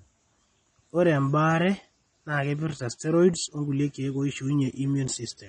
Ore baare naa keipirta steroids orkulie kiek oishiunye immune system